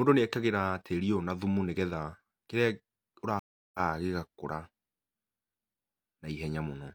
Mũndũ nĩekagĩra tĩri ũyũ na thumu nĩgetha, kĩrĩa ũrahanda haha gĩgakũra naihenya mũno.